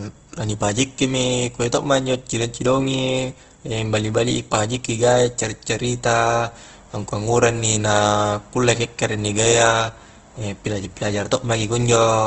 la ni pahajikki mi i, kunjo tokma injo cidong-cidongi ambali-bali i pa hajiki gae cari-cari ta angkua ngura inni na kulle kekkere inni gae a pilaja-pilajara to' maki kunjo